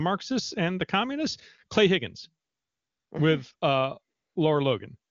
marxists and the communists clay higgins mm-hmm. with uh lara logan